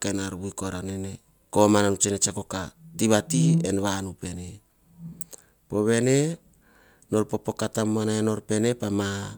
pah tsiako